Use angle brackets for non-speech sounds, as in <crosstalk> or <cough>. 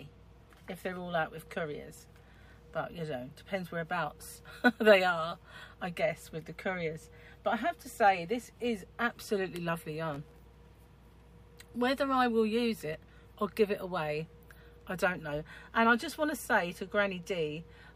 if they're all out with couriers. But, you know, depends whereabouts <laughs> they are, I guess, with the couriers. But I have to say, this is absolutely lovely yarn. Whether I will use it or give it away, I don't know. And I just want to say to Granny D